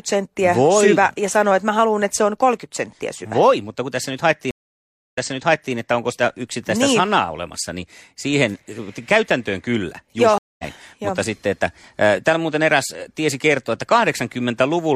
senttiä voi. syvä ja sanoo, että mä haluan, että se on 30 senttiä syvä. Voi, mutta kun tässä nyt haettiin, että onko sitä yksittäistä niin. sanaa olemassa, niin siihen käytäntöön kyllä, just Joo. näin. Joo. Mutta sitten, että täällä muuten eräs tiesi kertoa, että 80-luvulla